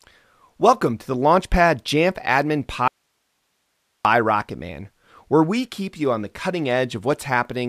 Welcome to the Launchpad Jamf Admin Podcast by Rocketman, where we keep you on the cutting edge of what's happening